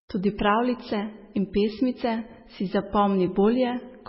Tudi pravljice in pesmice si zapomni bolje